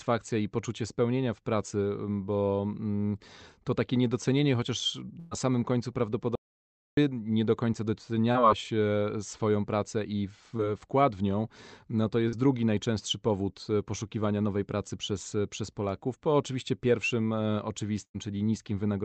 satysfakcja i poczucie spełnienia w pracy, bo mm, to takie niedocenienie, chociaż na samym końcu prawdopodobnie ty nie do końca doceniałaś swoją pracę i wkład w nią, no to jest drugi najczęstszy powód poszukiwania nowej pracy przez, przez Polaków, po oczywiście pierwszym oczywistym, czyli niskim